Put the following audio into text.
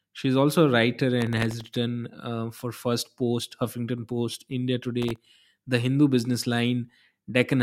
She's also a writer and has written uh, for First Post, Huffington Post, India Today, The Hindu Business Line, Deccan